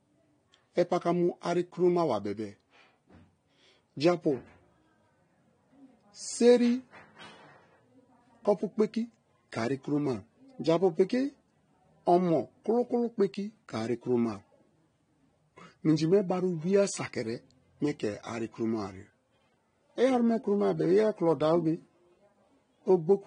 i̱ paka mu ari kromawa bebe-e japu seri kupu kpeki ke ari kuromai, japu piki omo kulu-kulu kpeki ke ari kuromai, minjime bari owe-a sakiere me̱ i̱ ke̱ ari kuroma wari ye, i ari me kuroma bebe-e iyeri kulo-dabobe ogboku